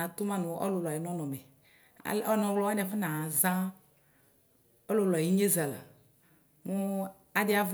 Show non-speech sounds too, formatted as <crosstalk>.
tʋma nʋ ɔlʋlʋ ayɩ nɔnomɛ <hesitation> anɔwlɔ wani afɔ naza ɔlʋlʋ ayineza la mʋ adiavʋ